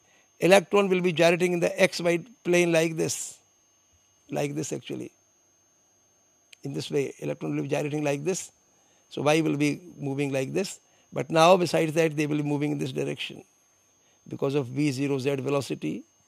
electron will be gyrating in the xy plane like this, like this actually. In this way, electron will be gyrating like this. So y will be moving like this. But now besides that, they will be moving in this direction because of V0Z velocity